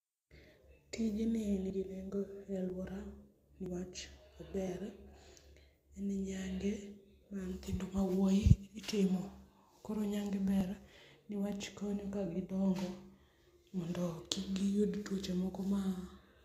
Tijni nigi nengo e aluora niwach ober, en nyange mar nyithindo ma yawuoyi, itimo, koro nyange ber niwach konyo ka gidongo mondo kik giyud tuoche moko ma